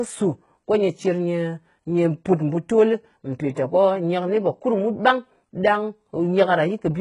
kɨ sù, ko nyɨ cir nyɨ put mbùtolɨ. Mpìtèko nyɨ kɨnɨ nyɨ pò kɨrkɨmut ɓang. Ɗang nyɨ karan yɨt kɨ bi